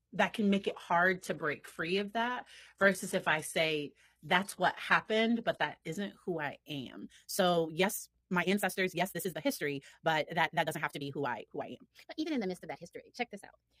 that can make it hard to break free of that versus if I say that's what happened, but that isn't who I am. So, yes, my ancestors, yes, this is the history, but that that doesn't have to be who I who I am. But even in the midst of that history, check this out